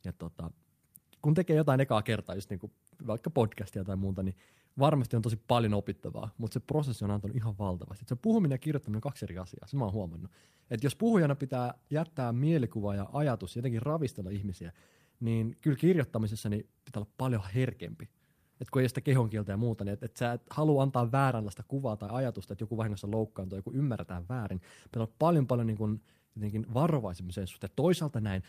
Ja tota, kun tekee jotain ekaa kertaa, just niin kuin vaikka podcastia tai muuta, niin varmasti on tosi paljon opittavaa, mutta se prosessi on antanut ihan valtavasti. Et se puhuminen ja kirjoittaminen on kaksi eri asiaa, se mä oon huomannut. Et jos puhujana pitää jättää mielikuva ja ajatus jotenkin ravistella ihmisiä, niin kyllä kirjoittamisessa niin pitää olla paljon herkempi. Et kun ei ole sitä kehonkieltä ja muuta, niin että et sä et halua antaa vääränlaista kuvaa tai ajatusta, että joku vahingossa loukkaantuu, joku ymmärretään väärin. Pitää olla paljon paljon niin kun, jotenkin varovaisemmin sen suhteen. Toisaalta näin,